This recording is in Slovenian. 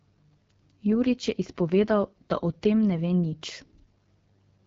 Jurič je izpovedal, da o tem ne ve nič.